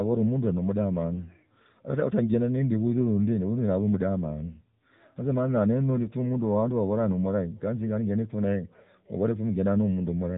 balabola omundu huyo nomudamanu. Sasa otanginanga nende mundu undi ne undi uno onyala khuba mudamanu. Sasa maneniku omundu ba abandu babolaa gendoa no omundu murahi